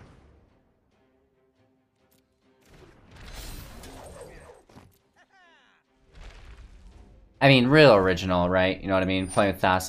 I mean, real original, right? You know what I mean? Playing with Thassa